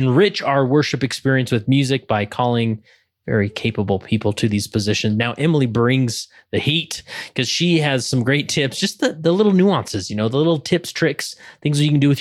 enrich our worship experience with music by calling very capable people to these positions. Now, Emily brings the heat because she has some great tips, just the, the little nuances, you know, the little tips, tricks, things you can do with